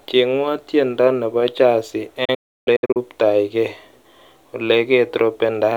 Cheng'wa tyendo nebo Jazi eng oleruptaike oleketrompendai.